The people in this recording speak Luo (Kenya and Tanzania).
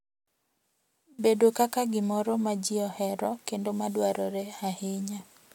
bedo kaka gimoro ma ji ohero kendo ma dwarore ahinya,